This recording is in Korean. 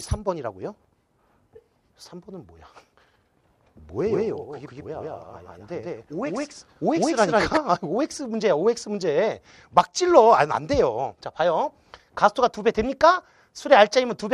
3번이라고요? 3번은 뭐야? 뭐예요? 그게 뭐야? 아, 안 돼. OX, OX라니까. OX 문제야, OX 문제. 막 질러. 안, 아, 안 돼요. 자, 봐요. 가스도가두 배 됩니까? 술의 알짜이면 두